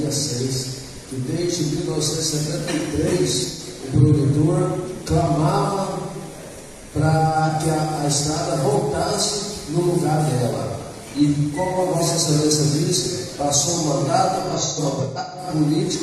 linha 6, que desde 1973 o produtor clamava para que a, a, estrada voltasse no lugar dela. E como a Vossa Excelência disse, passou o mandato, passou o mandato, político